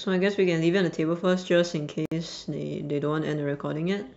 so I guess we can leave it on the table first just in case they they don't wanna end the recording yet